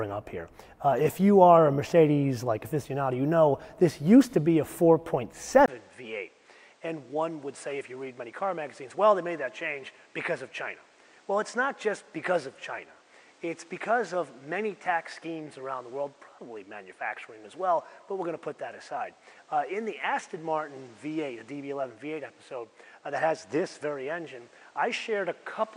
bring up here. Uh, if you are a Mercedes like aficionado, you know this used to be a 4.7 V8. And one would say, if you read many car magazines, well, they made that change because of China. Well, it's not just because of China. It's because of many tax schemes around the world, probably manufacturing as well, but we're going to put that aside. Uh, in the Aston Martin V8, the DB11 V8 episode, uh, that has this very engine, I shared a couple